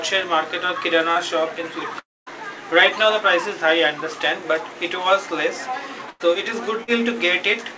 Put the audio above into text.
outside market or kirana shop in flipkart right now the price is high i understand but it was less so it is good deal to get it